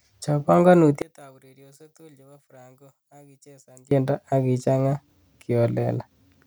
chob panganutiet ab ureryosiek tugul chebo franco ak ichezan tiendo ukichanga kiholela